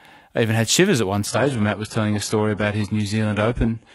I even had shivers at one stage when Matt was telling a story about his New Zealand Open